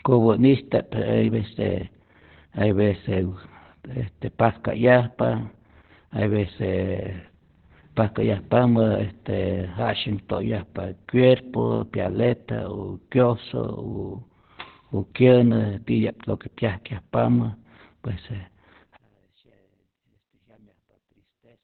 kopä'nista'p hay vece hay vece este pajka'yajpa, hay vece pajka'yajpamä este janu'syak toyajpa je cuerpo, pyaleta u kyoso, u kyänä titya'p lo que pyajkyajpamä, pues ja jiksyek jyamyajpa tristeza